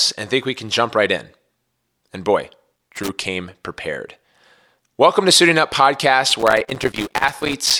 and think we can jump right in. And boy, Drew came prepared. Welcome to Suiting Up Podcast, where I interview athletes,